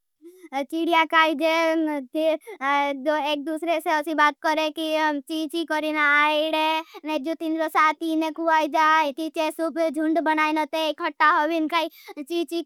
चीडिया काई जे एक दूसरे से अशी बात करे की। ची ची करेन आईडे ने जो तीन रसाती ने कुआई जाई ती चे सूपे जुंड बनाईन ते खटा होवेन। काई ची ची